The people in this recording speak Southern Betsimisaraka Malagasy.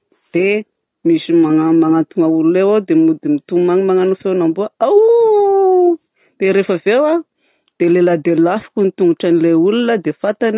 dia misy magnatona olona eo aho. Dia mody mitomany magnano feon'amboa aouh. Dia refaveo dia leladelafiko ny tongotra an'ilay olona. Dia fantany